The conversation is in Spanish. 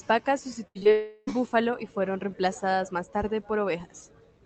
vacas sustituyeron búfalo, y fueron reemplazadas más tarde por ovejas.